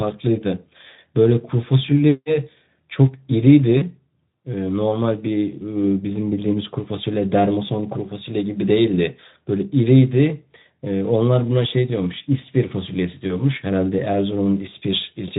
farklıydı. Böyle kuru fasulye çok iriydi. E, normal bir e, bizim bildiğimiz kuru fasulye, dermason kuru fasulye gibi değildi. Böyle iriydi. E, onlar buna şey diyormuş, İspir fasulyesi diyormuş. Herhalde Erzurum'un İspir